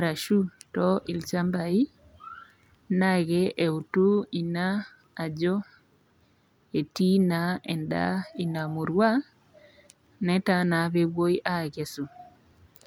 arashu too ilchambai naakee eutu ina ajo etii naa endaa ina murua netaa naa peepuoi aakesu.